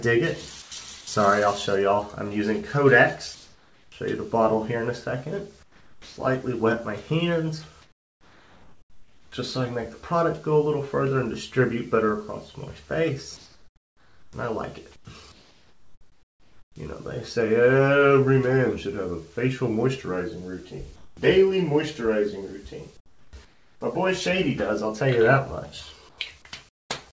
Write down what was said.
dig it. Sorry, I'll show y'all. I'm using Codex. Show you the bottle here in a second. Slightly wet my hands just so I can make the product go a little further and distribute better across my face. And I like it. You know, they say every man should have a facial moisturizing routine. Daily moisturizing routine. My boy Shady does, I'll tell you that much.